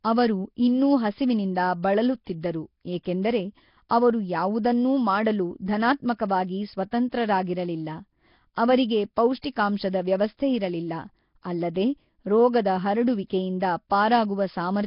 ಅವರು ಇನ್ನೂ ಹಸಿವಿನಿಂದ ಬಳಲುತ್ತಿದ್ದರು ಏಕೆಂದರೆ ಅವರು ಯಾವುದನ್ನೂ ಮಾಡಲು ಧನಾತ್ಮಕವಾಗಿ ಸ್ವತಂತ್ರರಾಗಿರಲಿಲ್ಲ, ಅವರಿಗೆ ಪೌಷ್ಟಿಕಾಂಶದ ವ್ಯವಸ್ಥೆಯಿರಲಿಲ್ಲ, ಅಲ್ಲದೆ ರೋಗದ ಹರಡುವಿಕೆಯಿಂದ ಪಾರಾಗುವ